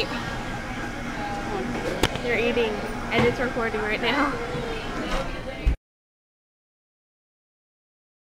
They're eating, and it's recording right now.